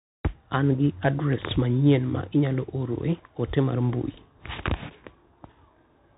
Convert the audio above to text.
An gi adres manyien ma inyalo oroe ote mar mbui.